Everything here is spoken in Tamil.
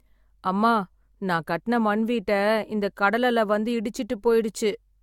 அம்மா, நான் கட்டின மண் வீட்ட இந்தக் கடல் அல வந்து இடிச்சுட்டு போயிடுச்சு .